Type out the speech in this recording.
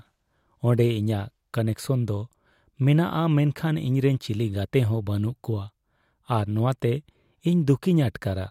ᱚᱸᱰᱮ ᱤᱧᱟᱹᱜ ᱠᱟᱱᱮᱠᱥᱚᱱ ᱫᱚ ᱢᱮᱱᱟᱜᱼᱟ, ᱢᱮᱱᱠᱷᱟᱱ ᱤᱧᱨᱮᱱ ᱪᱤᱞᱤ ᱜᱟᱛᱮ ᱦᱚᱸ ᱵᱟᱹᱱᱩᱜ ᱠᱚᱣᱟ ᱟᱨ ᱱᱚᱶᱟᱛᱮ ᱤᱧ ᱫᱩᱠᱤᱧ ᱟᱴᱠᱟᱨᱟ